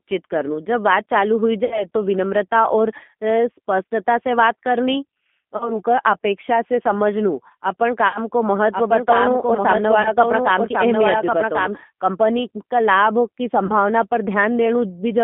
बाचित करनू। जब बात चालू हुई तो विनम्रता और स्पष्टता से बात करनी, उका अपेक्षा से समझनू। अपना काम को महत्व बतवनू, और सामनवाला का अपना काम की एहमियत बतावनू। कंपनी का लाब होकी संभावना पर ध्यान देनू भी